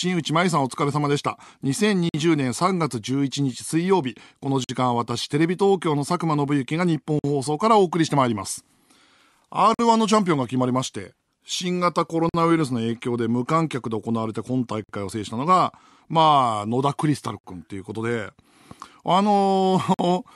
新内舞さんお疲れ様でした。2020年3月11日水曜日、この時間は私、テレビ東京の佐久間信之が日本放送からお送りしてまいります。R1 のチャンピオンが決まりまして、新型コロナウイルスの影響で無観客で行われた今大会を制したのが、まあ、野田クリスタル君っていうことで、あのー、